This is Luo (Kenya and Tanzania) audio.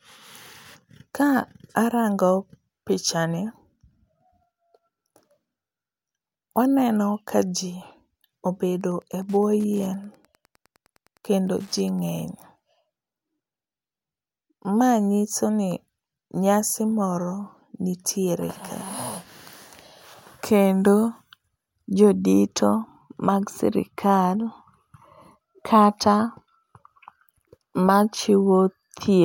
Ka arango picha ni, aneno kaji obedo ebwo yien kendo ji ng'eny. Ma nyiso ni nyasi moro nitiere ka kendo jodito mag sirkal kata machiwo